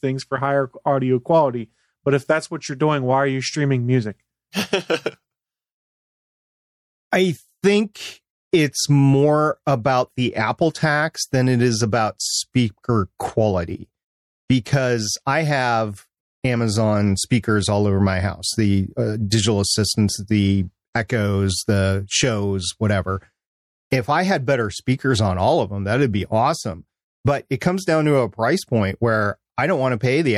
things for higher audio quality. But if that's what you're doing, why are you streaming music? I think it's more about the Apple tax than it is about speaker quality because I have Amazon speakers all over my house, the uh, digital assistants, the echoes, the shows, whatever. If I had better speakers on all of them, that'd be awesome. But it comes down to a price point where I don't want to pay the